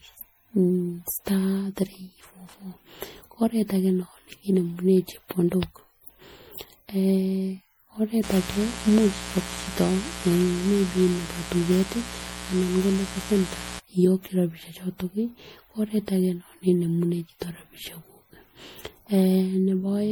komiten *34 ko oret age nekinemunen chebkondok oret age koimuch iagyi chito maybe nebo tuget ih anan ko nebo center iagyi rabisiek choton ih oret age nekinemunen chito rabisiek ko eh nebo aeng